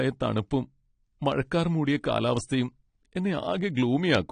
തണുപ്പും മഴക്കാർ മൂടിയ കാലാവസ്ഥയും എന്നെ ആകെ ഗ്ലൂമിയാക്കും.